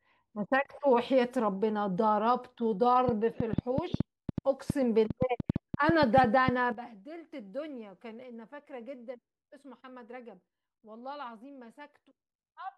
مسكته وحياة ربنا ضربته ضرب في الحوش اقسم بالله انا ده ده انا بهدلت الدنيا كان انا فاكره جدا اسمه محمد رجب والله العظيم مسكته